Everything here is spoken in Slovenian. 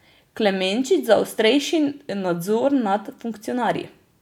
Klemenčič za ostrejši nadzor nad funkcionarji.